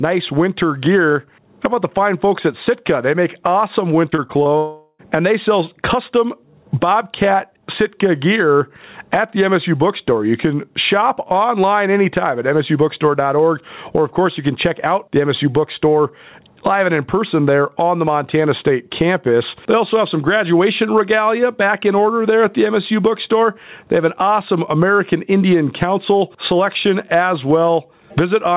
nice winter gear, how about the fine folks at Sitka? They make awesome winter clothes and they sell custom Bobcat Sitka gear at the MSU Bookstore. You can shop online anytime at msubookstore.org, or of course, you can check out the MSU Bookstore live and in person there on the Montana State campus. They also have some graduation regalia back in order there at the MSU Bookstore. They have an awesome American Indian Council selection as well. Visit on